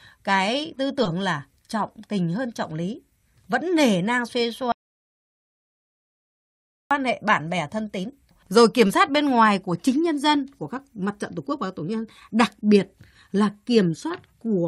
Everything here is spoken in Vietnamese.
cái tư tưởng là trọng tình hơn trọng lý vẫn nề nang xuê xoa, quan hệ bạn bè thân tín. Rồi kiểm soát bên ngoài của chính nhân dân, của các mặt trận tổ quốc và tổ nhân, đặc biệt là kiểm soát của